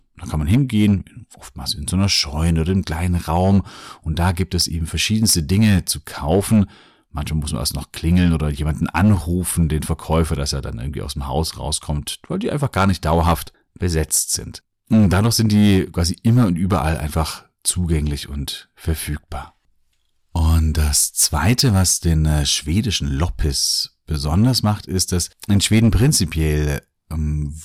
Da kann man hingehen, oftmals in so einer Scheune oder in einem kleinen Raum. Und da gibt es eben verschiedenste Dinge zu kaufen. Manchmal muss man erst noch klingeln oder jemanden anrufen, den Verkäufer, dass er dann irgendwie aus dem Haus rauskommt, weil die einfach gar nicht dauerhaft besetzt sind. Und dadurch sind die quasi immer und überall einfach zugänglich und verfügbar. Und das Zweite, was den äh, schwedischen Loppis besonders macht, ist, dass in Schweden prinzipiell ähm,